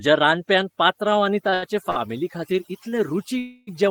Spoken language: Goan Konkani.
म्हज्या रांदप्यान पात्रांव आनी ताचे फामिलीखातीर इतलें रुचीक